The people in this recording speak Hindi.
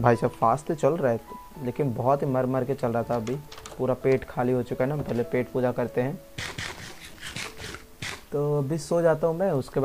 भाई साहब फास्ट तो चल रहा है लेकिन बहुत ही मर मर के चल रहा था अभी पूरा पेट खाली हो चुका है ना पहले पेट पूजा करते हैं तो अभी सो जाता हूँ मैं उसके